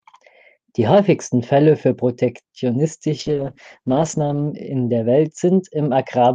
Die häufigsten Fälle für protektionistische Maßnahmen in der Welt sind im Agrarbereich